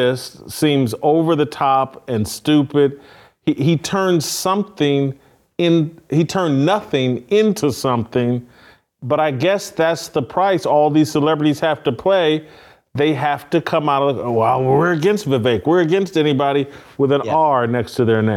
desist seems over the top and stupid. He, he turned something in, he turned nothing into something. But I guess that's the price all these celebrities have to play. They have to come out of, well, we're against Vivek. We're against anybody with an yeah. R next to their name.